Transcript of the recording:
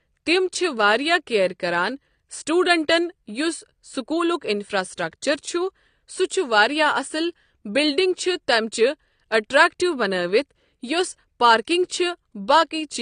تِم چھ واریاہ کِیر کران سِٹیوٗڈنٹن یُس سکوٗلُک اِنفراسِٹرکچر چھُ سُہ چھُ واریاہ اَصل بِلڈِنگ چھ تٔمۍچہِ اٹریکٹِو بنأیِتھ یۄس پارکِنگ چھ باقے